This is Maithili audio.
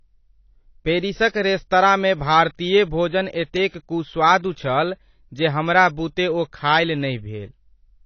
पेरिसक रेस्तराँमे भारतीय भोजन एतेक कुस्वादु छल जे हमरा बुते ओ खाएल नहि भेल ।